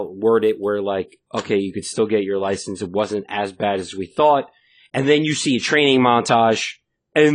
word it where like okay you could still get your license it wasn't as bad as we thought and then you see a training montage and